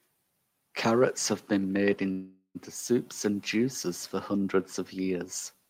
Carrots have been made into soups and juices for hundreds of years.